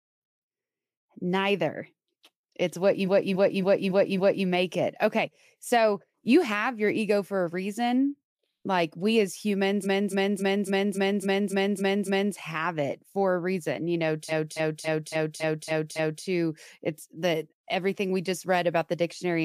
Neither. It's what you make it. Okay. So you have your ego for a reason. Like we as humans have it for a reason, you know, to it's the everything we just read about the dictionary